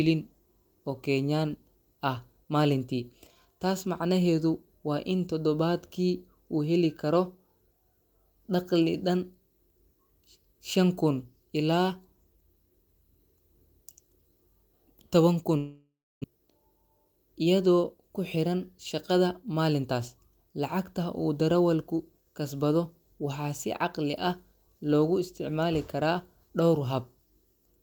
shilin oo Kenyan ah maalintii. Taas macnaheedu waa in toddobaadkii uu heli karo dakhli dhan 5000 ilaa 10000 iyadoo ku xiran shaqada maalintaas. Lacagta uu darawalku kasbado waxaa si caqli ah loogu isticmaali karaa dhowr hab: